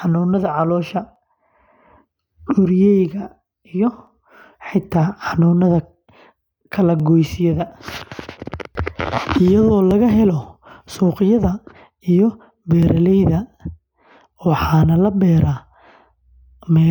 xanuunada caloosha, durayga, iyo xitaa xanuunada kala goysyada, iyadoo laga helo suuqyada iyo beeraleyda, waxaana la beeraa